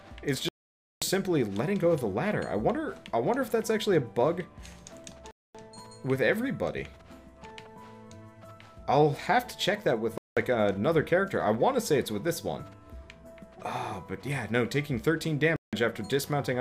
it's just simply letting go of the ladder. I wonder I wonder if that's actually a bug with everybody. I'll have to check that with, like, uh, another character. I want to say it's with this one. Oh, but yeah, no, taking 13 damage after dismounting